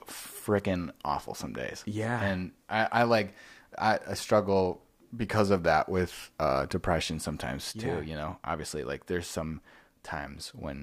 freaking awful some days. Yeah. And I, I like I, I struggle because of that with uh, depression sometimes too. Yeah. You know, obviously, like there's some times when